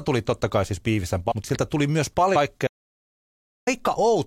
tuli totta kai siis Beavis and mutta siltä tuli myös paljon kaikkea aika